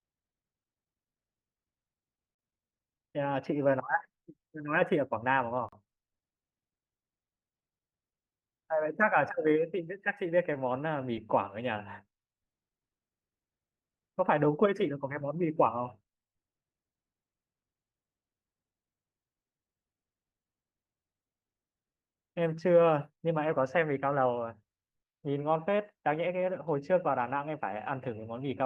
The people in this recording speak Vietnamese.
à, chị vừa nói nói là chị ở Quảng Nam đúng không à, vậy chắc là chắc biết chị biết chắc chị biết cái món à, mì Quảng ở nhà có phải đúng quê chị nó có cái món mì Quảng không em chưa nhưng mà em có xem mì cao lầu rồi. nhìn ngon phết đáng nhẽ cái hồi trước vào Đà Nẵng em phải ăn thử cái món mì cao